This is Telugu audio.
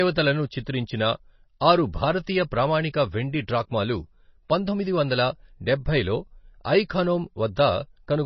దేవతలను చిత్రించిన ఆరు భారతీయ ప్రామాణిక వెండి డ్రాక్మాలు పంతొమ్మిది వందల డబ్బైలో ఐ ఖనౌమ్ వద్ద